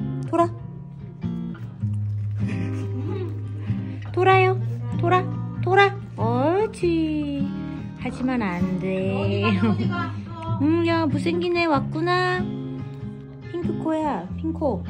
가시면 안 돼. 어, 응, 야, 못생긴 애 왔구나. 핑크코야, 핑코.